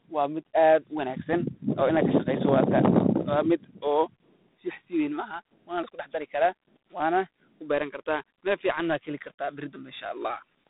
wa wax aad ufican oo oo ad faido